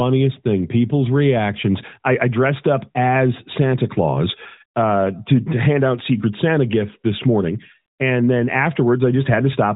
funniest thing. People's reactions. I, I, dressed up as Santa Claus uh, to, to hand out Secret Santa gifts this morning. And then afterwards, I just had to stop